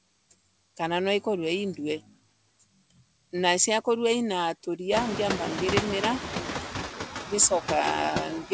kana nwa ikorwe indue. na turia ngiomba ngirimira ngisoka